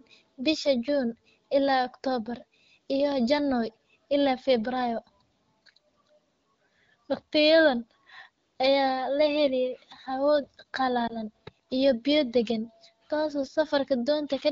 bisha Junel June ila October iyo janoy ila febrayo ,waqdiyadan Aya laheli hawood qalalan iyo biya dagan taaso dunta